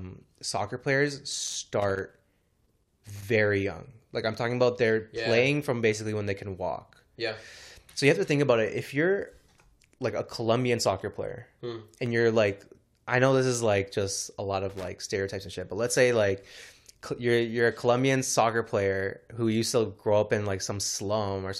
soccer players start very young. Like I'm talking about they're yeah. playing from basically when they can walk. Yeah. So you have to think about it. If you're like a Colombian soccer player hmm. and you're like I know this is like just a lot of like stereotypes and shit, but let's say like you're you're a Colombian soccer player who used to grow up in like some slum or